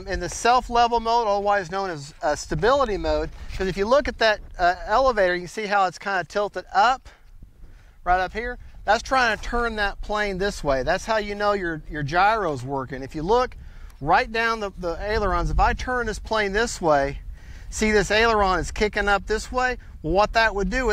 in the self-level mode, otherwise known as uh, stability mode. Because if you look at that uh, elevator, you see how it's kind of tilted up, right up here. That's trying to turn that plane this way. That's how you know your, your gyro's working. If you look right down the, the ailerons, if I turn this plane this way, See this aileron is kicking up this way? Well, what that would do,